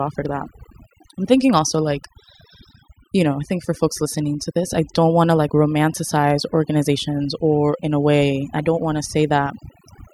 offered that i'm thinking also like you know, I think for folks listening to this, I don't want to like romanticize organizations or in a way, I don't want to say that